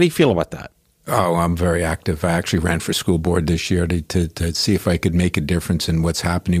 do you feel about that? Oh, I'm very active. I actually ran for school board this year to, to, to see if I could make a difference in what's happening